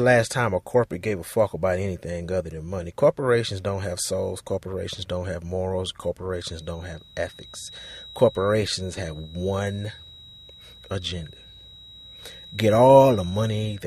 last time a corporate gave a fuck about anything other than money? Corporations don't have souls. Corporations don't have morals. Corporations don't have ethics. Corporations have one agenda get all the money